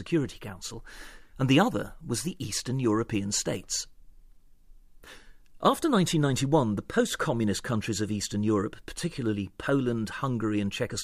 Security Council, and the other was the Eastern European states. After 1991, the post communist countries of Eastern Europe, particularly Poland, Hungary, and